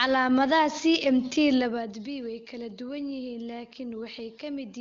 Calaamadaha CMT labaad B way kala duwan yihiin laakiin waxay la mid